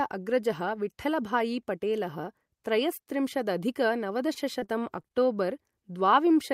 अग्रजः विठ्ठलभायि पटेलः, त्रयस्त्रिंशदधिक नवदशशतं अक्टोबर् द्वाविंशतिः